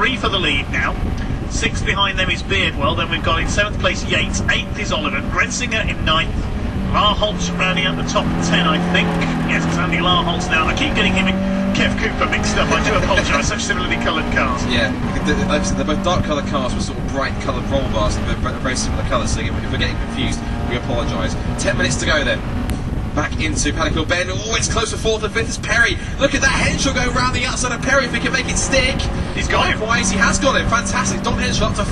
three for the lead now. Sixth behind them is Beardwell. Then we've got in seventh place Yates. Eighth is Oliver. Grenzinger in ninth. Larholtz rounding out the top ten, I think. Yes, it's Andy Larholtz now. I keep getting him and Kev Cooper mixed up. I do apologise. Such similarly coloured cars. Yeah, they're both dark coloured cars with sort of bright coloured roll bars. They're very similar colours, so if we're getting confused, we apologise. Ten minutes to go then back into Panicle Bend. Oh, it's close to fourth and fifth is Perry. Look at that. Henshaw go round the outside of Perry if he can make it stick. He's got Likewise, it. He has got it. Fantastic. Dom Henshaw up to